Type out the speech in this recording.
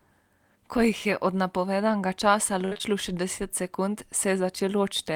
Ko jih je od napovedanega časa ločilo le še deset sekund, se je začelo